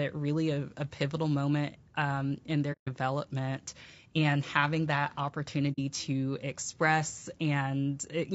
at really a, a pivotal moment um, in their development and having that opportunity to express and you